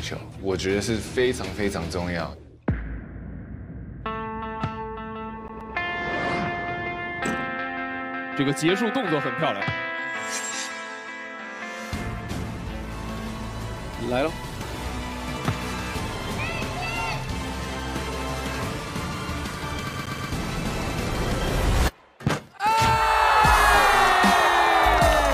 球，我觉得是非常非常重要。这个结束动作很漂亮，来了。